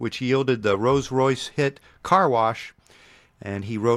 which yielded the Rose Royce hit Car Wash, and he wrote